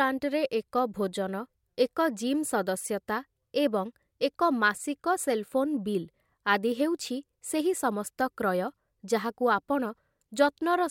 ଏକ ଭୋଜନ, ଏକ ଜିମ୍ ସଦସ୍ୟତା, ଏବଂ ଏକ ମାସିକ ସେଲ୍ ଫୋନ୍ ବିଲ୍ ଆଦି ହେଉଛି ସେହି ସମସ୍ତ କ୍ରୟ, ଯାହାକୁ ଆପଣ ଯତ୍ନର